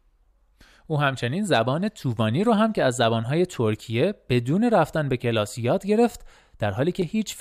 او همچنین زبان تووانی رو هم که از زبانهای ترکیه بدون رفتن به کلاس یاد گرفت در حالی که هیچ